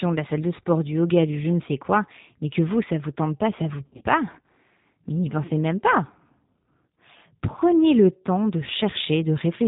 de la salle de sport, du yoga, du je ne sais quoi, mais que vous, ça vous tente pas, ça vous plaît pas, mais n'y pensez même pas prenez le temps de chercher, de réfléchir,